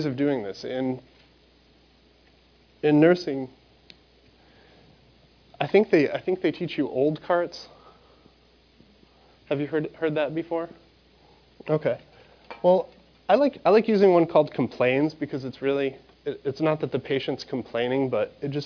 of doing this. In, in nursing, I think, they, I think they teach you OLDCARTS. Have you heard, heard that before? Okay. Well, I like, I like using one called complains because it's really, it, it's not that the patient's complaining, but it just